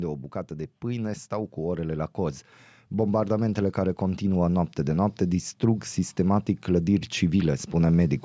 o bucată de pâine stau cu orele la coz. Bombardamentele care continuă noapte de noapte distrug sistematic clădiri civile, spune medicul.